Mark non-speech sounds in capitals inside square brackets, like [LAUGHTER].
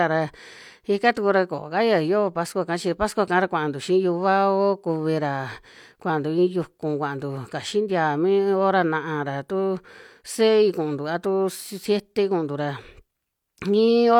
ra ika tuku ra koo ka ya yoo pascua'ka chi, pascua'ka ra kuantu xii yuvao kuvira, kuanti iin yukun kuantu kaxi ntia mi hora na'a ra tu sei kuuntu a tu si- siete kuuntu ra, [NOISE] mii